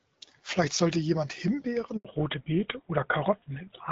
Vielleicht sollte jemand Himbeeren, Rote Beete oder Karotten in